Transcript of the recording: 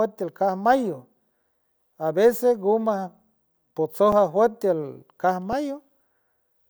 juolt tekal mayo a veces guma potsoj awat tiel caj mayo